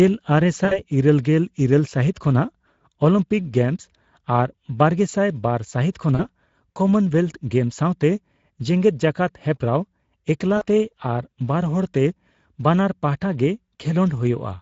ᱜᱮᱞ ᱟᱨᱮᱥᱟᱭ ᱤᱨᱟᱹᱞᱜᱮᱞ ᱤᱨᱟᱹᱞ ᱥᱟᱹᱦᱤᱛ ᱠᱷᱚᱱᱟᱜ ᱚᱞᱤᱢᱯᱤᱠ ᱜᱮᱢᱚᱥ ᱟᱨ ᱵᱟᱨᱜᱮᱥᱟᱭ ᱵᱟᱨ ᱥᱟᱹᱦᱤᱛ ᱠᱷᱚᱱᱟᱜ ᱠᱚᱢᱚᱱᱳᱭᱮᱞᱛᱷ ᱜᱮᱢ ᱥᱟᱣᱛᱮ ᱡᱮᱜᱮᱫ ᱡᱟᱠᱟᱛ ᱦᱮᱯᱨᱟᱣ ᱮᱠᱞᱟᱛᱮ ᱟᱨ ᱵᱟᱨᱦᱚᱲᱛᱮ ᱵᱟᱱᱟᱨ ᱯᱟᱦᱟᱴᱟ ᱜᱮ ᱠᱷᱮᱞᱚᱰ ᱦᱳᱭᱳᱜᱼᱟ ᱾